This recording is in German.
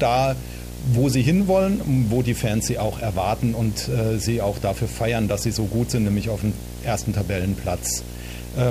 da, wo sie hinwollen, wo die Fans sie auch erwarten und äh, sie auch dafür feiern, dass sie so gut sind, nämlich auf dem ersten Tabellenplatz. Ähm,